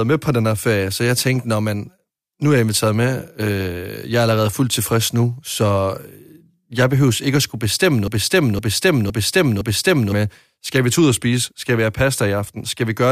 med på den her ferie, så jeg tænkte, når man, nu er jeg inviteret med, øh, jeg er allerede fuldt tilfreds nu, så jeg behøves ikke at skulle bestemme noget med, skal vi tage ud og spise, skal vi have pasta i aften, skal vi gøre